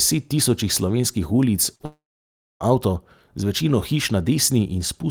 desettisočih slovenskih ulic, avto, z večino hiš na desni in s